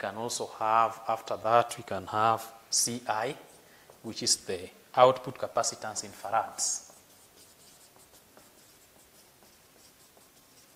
can also have, after that, we can have CI, which is the output capacitance in farads.